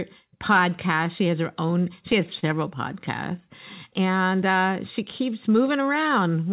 podcast. She has her own, she has several podcasts. And uh, she keeps moving around.